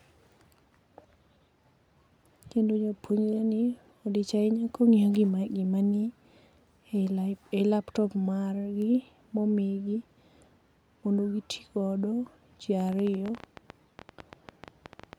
kendo japuonjre ni odich ahiya kongiyo gima nie laptop margi momigi mondo gitii godo jii ariyo